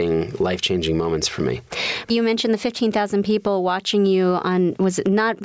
life changing moments for me. You mentioned the 15,000 people watching you on, was not